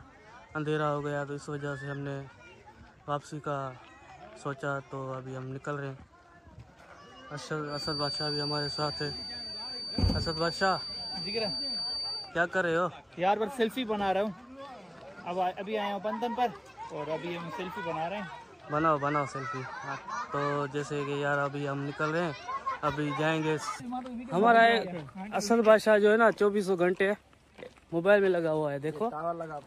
अंधेरा हो गया तो इस वजह से हमने वापसी का सोचा तो अभी हम निकल रहे हैं असद असद बादशाह भी हमारे साथ है असद बादशाह क्या कर रहे हो यार बस सेल्फी बना रहा हूँ अब अभी आए हैं बंधन पर और अभी हम सेल्फी बना रहे हैं बनाओ बनाओ सेल्फी तो जैसे कि यार अभी हम निकल रहे हैं अभी जाएंगे हमारा असल बादशाह जो है ना चौबीसों घंटे मोबाइल में लगा हुआ है देखो